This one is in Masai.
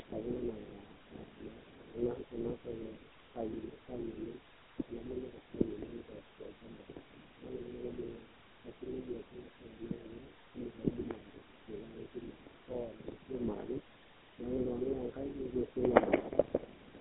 nemitoki anyikaki